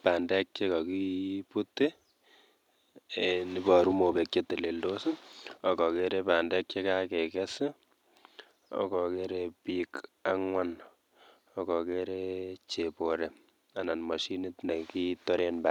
bandek chekokibut en iboruu mobeek cheteleldos okokeree bandek chekakekes i, okokeree biik ang'wan okokeree chebore anan mashinit nekitoren